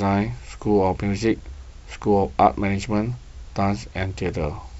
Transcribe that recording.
design school of music school of art management dance and theatre